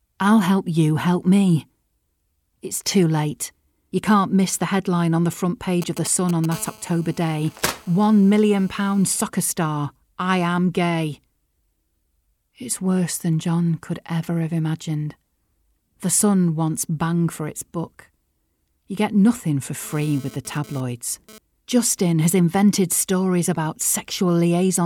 I'll help you help me. It's too late. You can't miss the headline on the front page of The Sun on that October day £1 million soccer star, I am gay. It's worse than John could ever have imagined. The Sun wants bang for its buck. You get nothing for free with the tabloids. Justin has invented stories about sexual liaisons